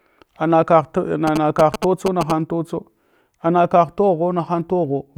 ana kagh totso nahan totso ana kagh togho nahan togho,